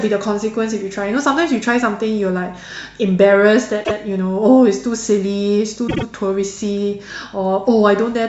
be the consequence if you try you know sometimes you try something you'll like embarrassed that you know oh it's too silly too touristy or oh I don't dare